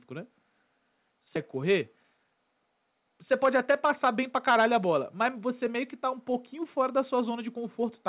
né? Se você correr, você pode até passar bem pra caralho a bola, mas você meio que tá um pouquinho fora da sua zona de conforto